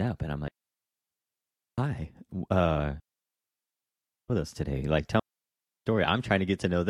up. And I'm like, hi. Uh, with us today? Like, tell story. I'm trying to get to know